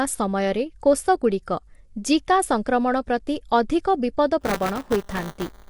ସମୟରେ କୋଷଗୁଡ଼ିକ 'ଜିକା' ସଂକ୍ରମଣ ପ୍ରତି ଅଧିକ ବିପଦପ୍ରବଣ ହୋଇଥାନ୍ତି ।